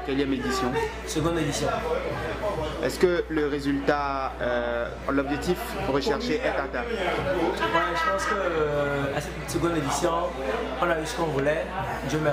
quelle édition Seconde édition. Est-ce que le résultat euh, l'objectif recherché est atteint. Ouais, je pense que euh, à cette seconde édition, on a eu ce qu'on voulait. Dieu